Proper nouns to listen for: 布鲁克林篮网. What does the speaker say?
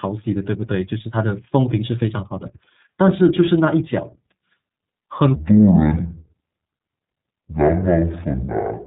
讨喜的，对不对？就是他的风评是非常好的。但是就是那一脚，很多人篮网粉啊